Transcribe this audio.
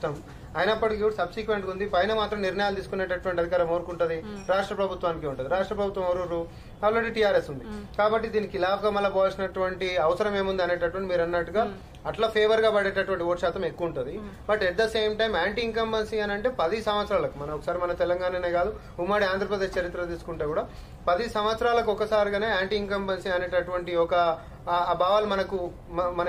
system అయినప్పటికీ కూడా సబ్సిక్వెంట్గా ఉంది పైన మాత్రం నిర్ణయాలు తీసుకునేటటువంటి అధికారం ఓరుకుంటుంది రాష్ట్ర ప్రభుత్వానికి ఉంటుంది రాష్ట్ర ప్రభుత్వం ఎవరు ఆల్రెడీ టీఆర్ఎస్ ఉంది కాబట్టి దీనికి ఖిలాఫ్గా మళ్ళీ పోవాల్సినటువంటి అవసరం ఏముంది అనేటటువంటి మీరు అన్నట్టుగా అట్లా ఫేవర్గా పడేటటువంటి ఓటు శాతం ఎక్కువ ఉంటుంది but at the same time anti incumbency అని అంటే పది సంవత్సరాలకు మన ఒకసారి మన తెలంగాణనే కాదు ఉమ్మడి ఆంధ్రప్రదేశ్ చరిత్ర తీసుకుంటే కూడా పది సంవత్సరాలకు ఒకసారిగానే యాంటీ ఇన్కంబెన్సీ అనేటటువంటి ఒక ఆ భావాలు మనకు మన